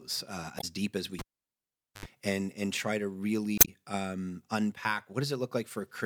those uh, as deep as we and and try to really um, unpack what does it look like for a